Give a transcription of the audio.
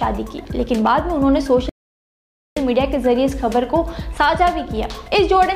शादी की लेकिन बाद में उन्होंने सोशल मीडिया के जरिए इस खबर को साझा भी किया इस जोड़े